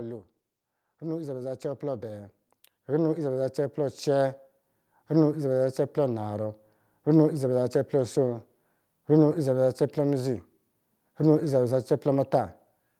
lon, runo ɔsɔ̄ zabɛ zacɛ plɔ abɛɛ, runo ɔsɔ̄ zabɛ zacɛ plɔ acɛɛ, runo ɔsɔ̄ zabɛ zacɛ plɔ anarɔ, runo ɔsɔ̄ zabɛ zacɛ plɔ asoo, runo ɔsɔ̄ zabɛ zacɛ plɔ mizi, runo ɔsɔ̄ zabɛ zacɛ plɔ muta,